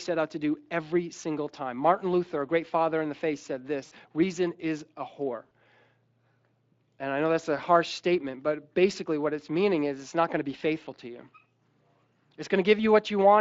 set out to do every single time. Martin Luther, a great father in the faith, said this reason is a whore. And I know that's a harsh statement, but basically what it's meaning is it's not going to be faithful to you. It's going to give you what you want